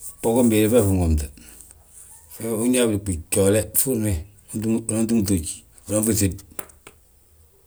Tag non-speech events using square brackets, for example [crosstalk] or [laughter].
[noise] bogon béede feefi nwomte. Iyoo, unñaaye biluɓu joole, furne. Unan tùm ŧoji, unanfi sib. [noise]